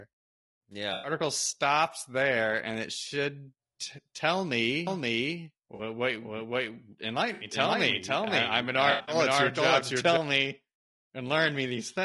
Yeah. article stops there, and it should t- tell me. Well, wait, enlighten Tell me. I, am an article. It's your job to tell me and learn me these